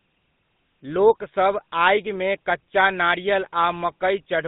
लोकसब आगिमे कच्चा नारियल आ मकै